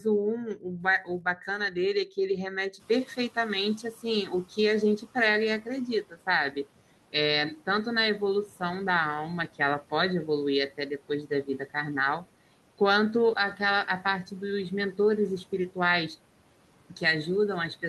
o um, o, ba- o bacana dele é que ele remete perfeitamente, assim, o que a gente prega e acredita, sabe? É, tanto na evolução da alma, que ela pode evoluir até depois da vida carnal, quanto aquela, a parte dos mentores espirituais que ajudam as